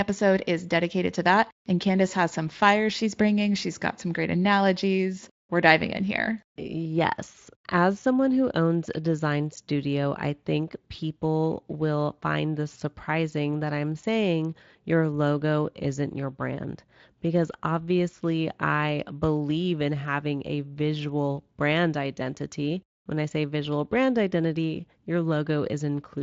episode is dedicated to that, and Candice has some fire she's bringing. She's got some great analogies we're diving in here. Yes. As someone who owns a design studio, I think people will find this surprising that I'm saying your logo isn't your brand. Because obviously, I believe in having a visual brand identity. When I say visual brand identity, your logo is included